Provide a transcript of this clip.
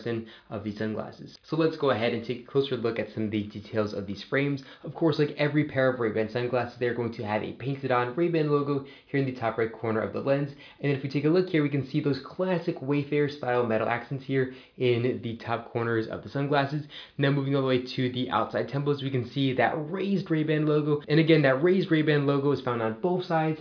of these sunglasses. So let's go ahead and take a closer look at some of the details of these frames. Of course, course, like every pair of Ray-Ban sunglasses, they're going to have a painted on Ray-Ban logo here in the top right corner of the lens. And then if we take a look here, we can see those classic Wayfarer style metal accents here in the top corners of the sunglasses. Now moving all the way to the outside temples, we can see that raised Ray-Ban logo. And again, that raised Ray-Ban logo is found on both sides